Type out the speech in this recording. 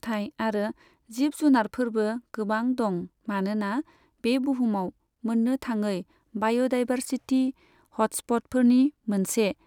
सामथाइ आरो जिब जुनारफोरबो गोबां दं मानोना बे बुहुमाव मोननो थाङै बाय'डायभारसिटि हटस्प'टफोरनि मोनसे,